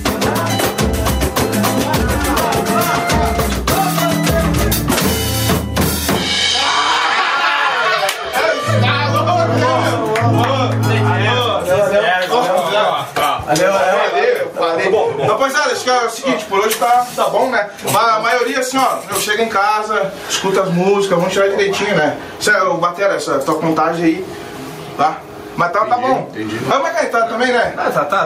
Rapaziada, acho que é o seguinte, por hoje tá, tá bom, né? a maioria, assim, ó, eu chego em casa, escuto as músicas, vamos tirar direitinho, né? Isso é, o Batera, essa tua contagem aí, tá? Mas tá, tá bom. Entendi. Ah, mas aí, tá também, né? Ah, tá, tá,